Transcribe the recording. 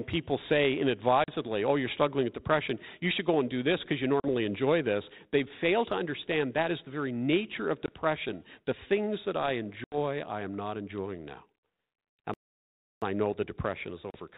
people say inadvisedly, oh, you're struggling with depression, you should go and do this because you normally enjoy this, they fail to understand that is the very nature of depression. The things that I enjoy, I am not enjoying now. And I know the depression is overcoming